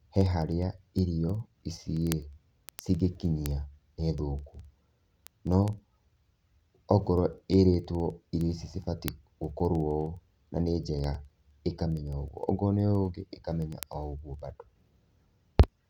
he harĩa irio ici ĩ cingĩkinyia nĩ thũkũ. No ongorũo ĩrĩtwo irio ici cibatiĩ gũkorũo ũũ na nĩ njega ĩkamenya ũguo, ongorũo nĩ ũũ ũngĩ ĩkamenya o ũguo bado.